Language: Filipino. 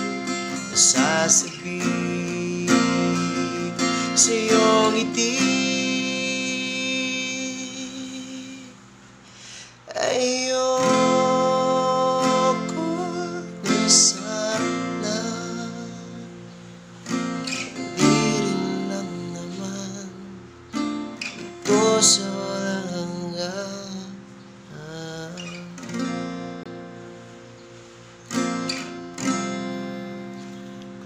Nasasabi sa iyong itin sa walang hanggan